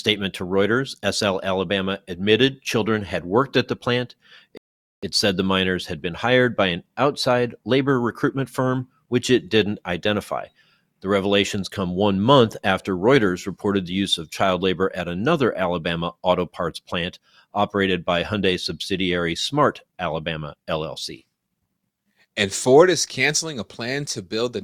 statement to Reuters, SL Alabama admitted children had worked at the plant. It said the minors had been hired by an outside labor recruitment firm, which it didn't identify, the revelations come one month after Reuters reported the use of child labor at another Alabama auto parts plant operated by Hyundai subsidiary Smart Alabama LLC. And Ford is canceling a plan to build the